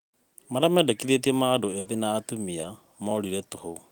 marĩa mendekithetio ma andũ ethĩ na atumia morĩrĩ toho.